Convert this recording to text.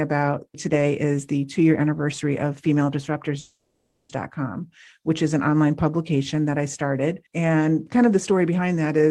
about today is the two year anniversary of femaledisruptors.com, which is an online publication that I started. And kind of the story behind that is